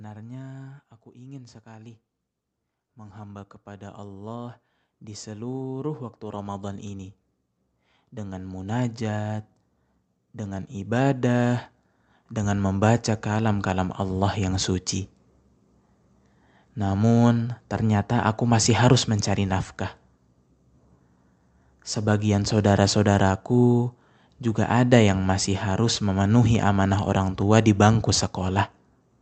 Sebenarnya aku ingin sekali menghamba kepada Allah di seluruh waktu Ramadan ini. Dengan munajat, dengan ibadah, dengan membaca kalam-kalam Allah yang suci. Namun, ternyata aku masih harus mencari nafkah. Sebagian saudara-saudaraku juga ada yang masih harus memenuhi amanah orang tua di bangku sekolah.